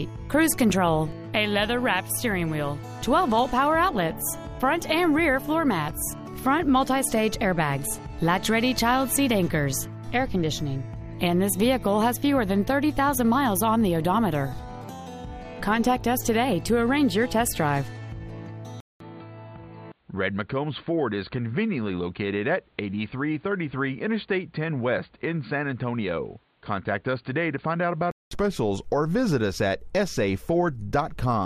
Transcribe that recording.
cruise control, a leather wrapped steering wheel, 12 volt power outlets, front and rear floor mats, front multi stage airbags, latch ready child seat anchors, air conditioning. And this vehicle has fewer than 30,000 miles on the odometer. Contact us today to arrange your test drive. Red McCombs Ford is conveniently located at 8333 Interstate 10 West in San Antonio. Contact us today to find out about our specials or visit us at saford.com.